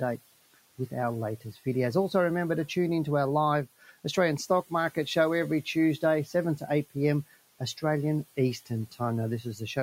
date with our latest videos. Also remember to tune into our live Australian Stock Market Show every Tuesday, 7 to 8 p.m. Australian Eastern Time. Now, this is the show